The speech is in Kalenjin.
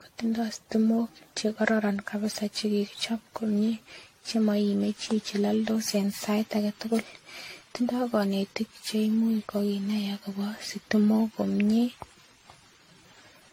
kotindoo stimok chekororon kabisa chekikichob komie chemoime chii cheloldos en sait aketugul tindoo konetik cheimuch kokinai akobo stimok komie